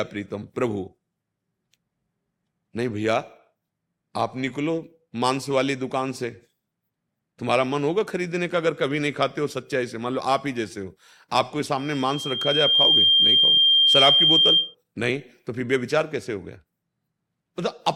प्रीतम प्रभु नहीं भैया आप निकलो मांस वाली दुकान से तुम्हारा मन होगा खरीदने का अगर कभी नहीं खाते हो सच्चाई से मान लो आप ही जैसे हो आपको सामने मांस रखा जाए आप खाओगे नहीं खाओगे शराब की बोतल नहीं तो फिर बेविचार कैसे हो गया तो